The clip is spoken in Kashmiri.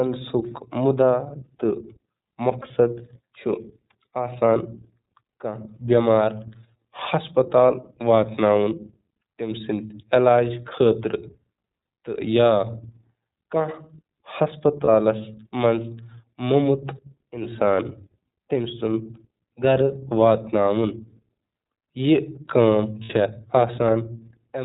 مقصد چھُ ہسپتالَس منٛز نِنہٕ والٮ۪ن مریضَن ہُنٛد مدد کرُن تہٕ لاشہِ نِنَس منٛز تہِ